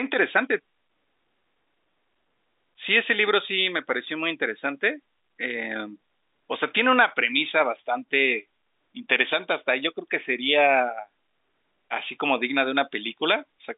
interesante. Sí, ese libro sí me pareció muy interesante. Eh, o sea, tiene una premisa bastante interesante, hasta yo creo que sería así como digna de una película, o sea,